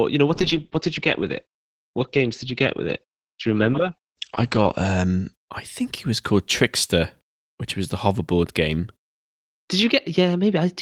you know what did you what did you get with it? What games did you get with it? Do you remember? I got um I think it was called TrickStyle, which was the hoverboard game. Did you get? Yeah, maybe I do